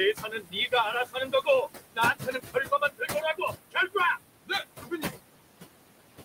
최선은 네가 알아서 하는 거고 나한테는 결과만 들고 오라고 결과 네 대표님